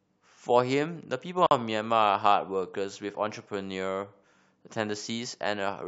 for him the people of Myanmar are hard workers with entrepreneurial tendencies and a